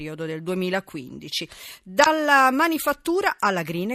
periodo del 2015. Dalla manifattura alla green